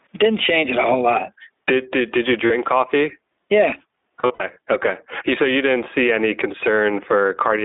Didn't change it a whole lot. Did did, did you drink coffee? Yeah. Okay. Okay. You so you didn't see any concern for cardiac